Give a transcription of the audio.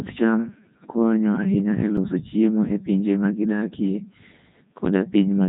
cham konyo ahinya e loso chiemo e pinje ma gidakie koda e piny